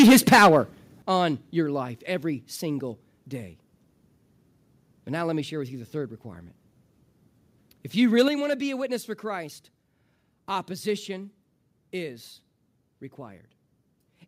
his power on your life every single day. But now let me share with you the third requirement if you really want to be a witness for Christ, opposition is required.